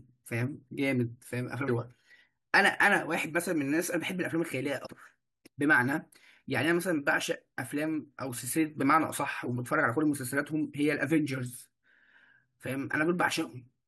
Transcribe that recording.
فاهم جامد فاهم افلام حلوه انا انا واحد مثلا من الناس انا بحب الافلام الخياليه اكتر بمعنى يعني انا مثلا بعشق افلام او سلسله بمعنى اصح وبتفرج على كل مسلسلاتهم هي الافينجرز فاهم انا دول بعشقهم